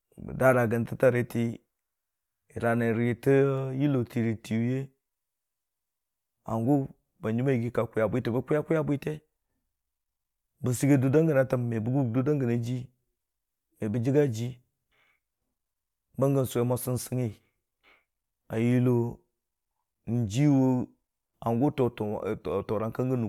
ba daara a gəngtəta riiti yəra riita yʊlo tɨrə tɨyʊ ye ba hanjim a yigi kə ka kwiya bwite bə kwiyakwiya bwite, bə səggi dur dan gən a təm me bə gʊg dʊr da gəna jii me bə jəgga jii, bənggə sʊwe mo sɨngsɨngngi a yʊlo jiwu hangʊ too toorang kang gən kə